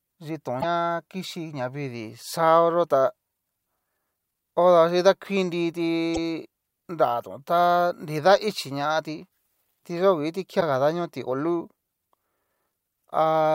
yitón ña kixhí ñavidii xaoyó tá odavaxichi dakui nriti nratón tá nridaichi ñati kiti yó ngu kiti ke ña daño tikolu ha